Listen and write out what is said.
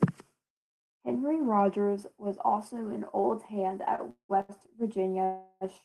Henry Rogers was also an old hand at West Virginia